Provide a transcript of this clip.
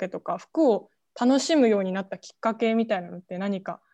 けとか服を楽しむようになったきっかけみたいなのって何か